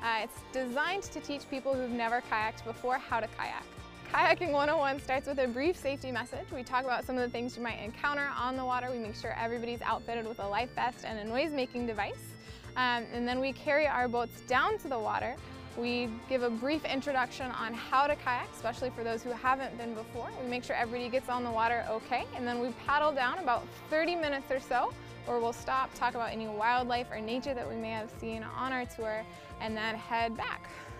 Uh, it's designed to teach people who've never kayaked before how to kayak. Kayaking 101 starts with a brief safety message. We talk about some of the things you might encounter on the water. We make sure everybody's outfitted with a life vest and a noise-making device. Um, and then we carry our boats down to the water we give a brief introduction on how to kayak, especially for those who haven't been before. We make sure everybody gets on the water okay, and then we paddle down about 30 minutes or so where we'll stop, talk about any wildlife or nature that we may have seen on our tour, and then head back.